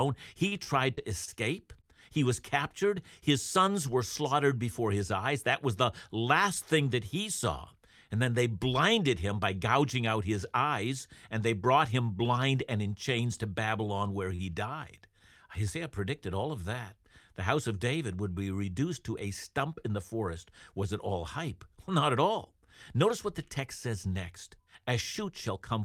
He tried to escape. He was captured. His sons were slaughtered before his eyes. That was the last thing that he saw. And then they blinded him by gouging out his eyes, and they brought him blind and in chains to Babylon where he died. Isaiah predicted all of that the house of David would be reduced to a stump in the forest was it all hype. not at all. Notice what the text says next A shoot shall come